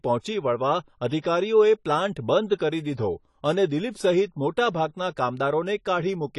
પહોંચી વળવા અધિકારીઓએ પ્લાન્ટ બંધ કરી દીધો અને દિલીપ સહિત મોટાભાગના કામદારોને કાઢી